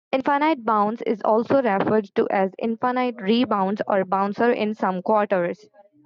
Infinite Bounce is also referred to as Infinite Rebounds or Bouncer in some quarters.